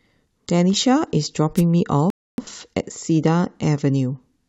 Denisha is dropping me off at Cedar Avenue